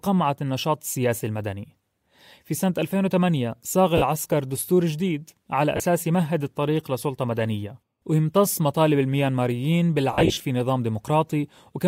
وقمعت النشاط السياسي المدني في سنة 2008 صاغ العسكر دستور جديد على أساس يمهد الطريق لسلطة مدنية ويمتص مطالب الميانماريين بالعيش في نظام ديمقراطي